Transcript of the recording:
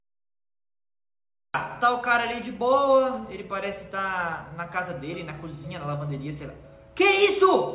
arrepio Tá, tá o cara ali de boa, ele parece estar tá na casa dele, na cozinha, na lavanderia, sei lá. Que isso?